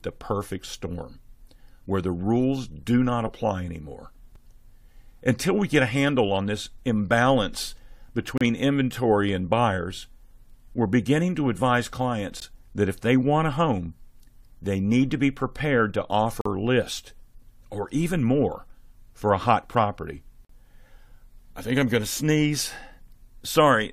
the perfect storm where the rules do not apply anymore. Until we get a handle on this imbalance between inventory and buyers, we're beginning to advise clients that if they want a home, they need to be prepared to offer list or even more for a hot property. I think I'm going to sneeze. Sorry,